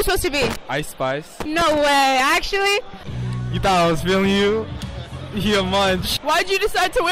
supposed to be? Ice Spice. No way, actually? You thought I was feeling you? You a munch. Why'd you decide to